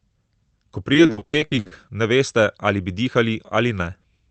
Ko pridete v Peking, ne veste, ali bi dihali ali ne.